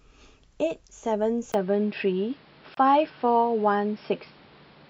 eight seven seven three five four one six